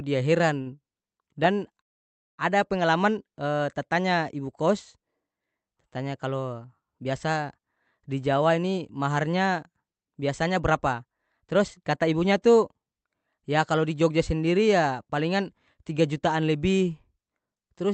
dia heran dan ada pengalaman ta tanya ibu kos ta tanya kalo biasa di jawa ini maharnya biasanya brapa tros kata ibunya tu yah kalo di jogja sendiri yah palingan tiga jutaan lebih trus